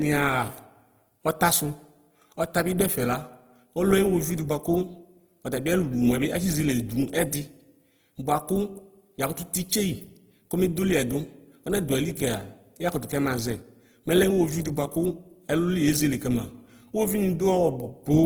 niyaxa ɔtasʋ ɔtabi dʋ ɛfɛla ɔlɛ uwoviu di bʋakʋ ɔtabi ayiɛlʋmɔ atsizele dʋnʋ ɛdi bʋakʋ yakutu kɛmazɛ malɛ uwovu di bʋakʋ ɛlʋle ezele kama uwini dʋ ɔbʋ